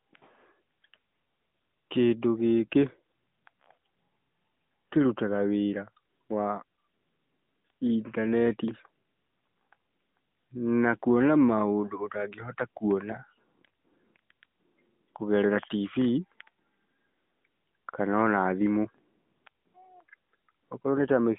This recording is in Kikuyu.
Kĩndũ gĩkĩ kĩrutaga wĩra wa intaneti na kuona maũndũ ũtangĩhota kuona kũgerera TV, kana ona thimũ. Okorwo nĩta